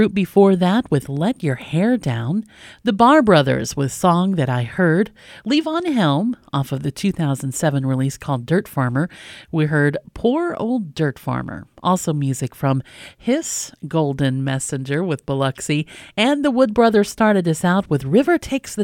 before that with Let Your Hair Down, the Barr Brothers with Song That I Heard, Levon Helm off of the 2007 release called Dirt Farmer, we heard Poor Old Dirt Farmer, also music from Hiss Golden Messenger with Biloxi, and the Wood Brothers started us out with River Takes the